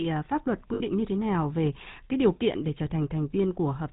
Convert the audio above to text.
à, pháp luật quy định như thế nào về cái điều kiện để trở thành thành viên của hợp tác